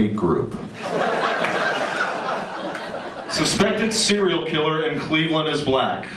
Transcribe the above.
hate group. Suspected serial killer in Cleveland is black.